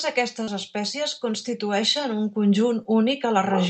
aquestes espècies constitueixen un conjunt únic a la